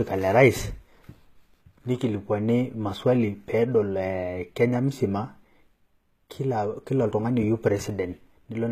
le rais mikilikwani maswali pee edol ee Kenya mzima kila oltung'ani oyieu president nilo